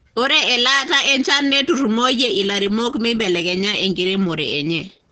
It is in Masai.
ore elaata enchan neturumoyie ilairemok meibelekenya enkiremore enye.